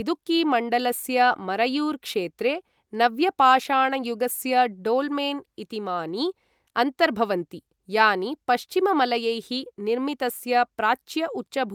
इदुक्कीमण्डलस्य मरयुर् क्षेत्रे नव्य पाषाणयुगस्य डोल्मेन् इतीमानि अन्तर्भवन्ति, यानि पश्चिममलयैः निर्मितस्य प्राच्य उच्चभूमौ